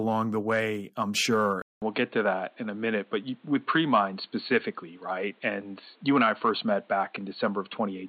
along the way, I'm sure. And we'll get to that in a minute. But you, with Premind specifically, right? And you and I first met back in December of